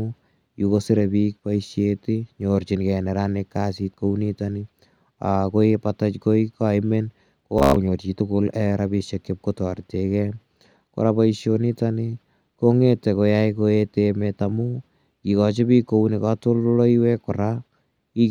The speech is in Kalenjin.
yu kosire pik poishet i, nyorchingei neranik kasit neu nitani. Ko ye kepata koi kaimen ko kakonyor chi tugul rapishek chepko tarete gei. Kora poishonotani kong'ete koyai koeet emet amu ngikachi piik kouni katoltoleiwek kora